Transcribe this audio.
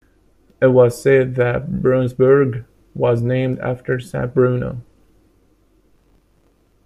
It was said that Braunsberg was named after Saint Bruno.